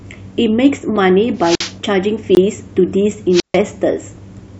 it makes money by charging fees to these investors